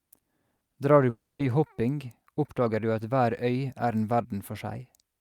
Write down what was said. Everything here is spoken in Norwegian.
Drar du øyhopping, oppdager du at hver øy er en verden for seg.